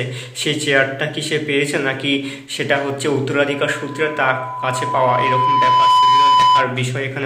সেই চেয়ারটা কি সে পেয়েছে নাকি সেটা হচ্ছে উত্তরাধিকার সূত্রে তার কাছে পাওয়া এরকম ব্যাপার সেগুলো দেখার বিষয় এখানে